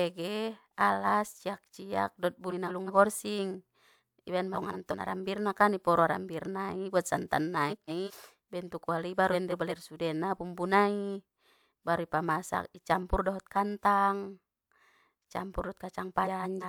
pege alas ciak ciak dot bulung ni nagorsing, i baen mantongan arambirnakan i poro arambir nai ibuat santannai ibaen tu kuali i baru ibelender sudena bumbunai, baru i pamasak i campur dohot kantang, i campur dot kacang panjang,